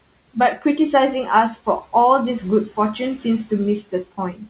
but criticising us for all this good fortune seems to miss the point